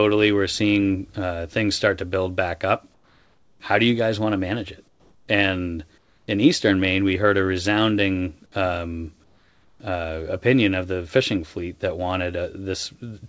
we are seeing uh, things start to build back up. How do you guys want to manage it? And in eastern Maine, we heard a resounding um, uh, opinion of the fishing fleet that wanted uh, this